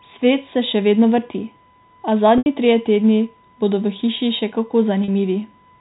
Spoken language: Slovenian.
Svet se še vedno vrti, a zadnji trije tedni bodo v hiši še kako zanimivi.